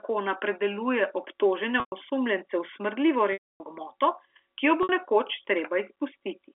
zakona predeluje obtožene osumljence v smrdljivo gmoto, ki jo nekoč treba izpustiti.